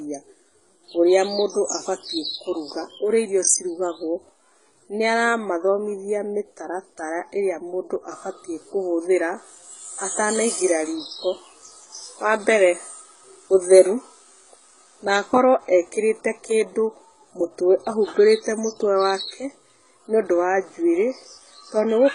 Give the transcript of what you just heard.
ũrĩa mũndũ abatiĩ kũruga . Ũrĩa irio cirugagwo. Nĩ aramathomithia mĩtaratara ĩrĩa mũndũ abatiĩ kũhũthĩra, atanaingĩra riiko. Wa mbere ũtheru, na akorwo ekĩrĩte kĩndũ mũtwe ahumbĩrĩte mũtwe wake, nĩ ũndũ wa njuĩrĩ. To nĩ